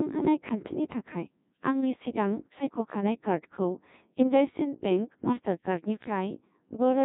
होनाय खान्थिनि थाखाय आंनि सिगां सायख'खानाय कार्डखौ इन्डासइन्ड बेंक मास्टारकार्डनिफ्राय बर'दा